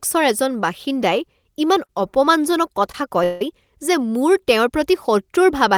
এজন বাসিন্দাই ইমান অপমানজনক কথা কয় যে মোৰ তেওঁৰ প্ৰতি শত্ৰুৰ ভাব